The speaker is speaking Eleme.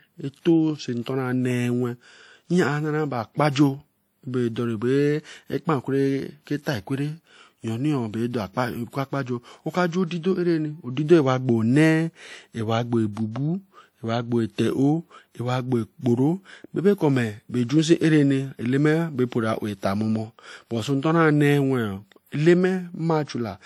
eto nton ra nee nwen Akpajo bae dori bae tore eta ikwere. Ra ka ju Odido erari. wagbo onne, ewagbo ebubu. ewagbo eta ōō, ewagbo ekpero babae kome ju sa arani eleme wen oo eleme manchula.